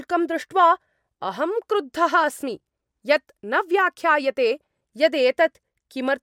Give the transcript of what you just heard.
दृष्ट्वा अहं क्रुद्धः अस्मि, यत् न व्याख्यायते यत् एतत् किमर्थम्